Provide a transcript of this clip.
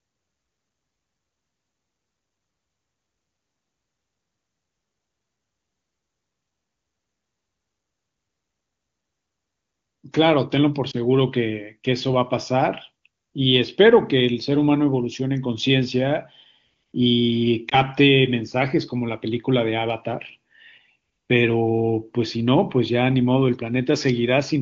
Claro, tenlo por seguro que, que eso va a pasar y espero que el ser humano evolucione en conciencia y capte mensajes como la película de Avatar, pero pues si no, pues ya ni modo, el planeta seguirá sin